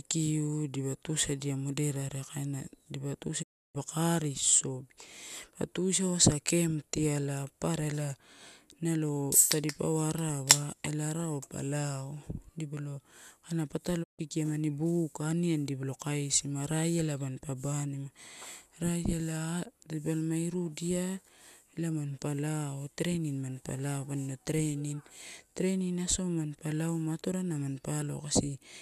kikiu, dipa tusadia moderaea kaina, dipa tusaidia dipa ka ari aru sosobi. Pa tuisau cam tialai papara nalo tadipauwa arawa ela arawa pa lao dipalo kaina patalo kiki amani buka, aniani dipalo kaisima raia ela panipa banima. Raia ela a tadipa ma riudia ela mampa lao training mampa lao, pani lo training. Training asoma mamp auma, atorana mampa alo kasi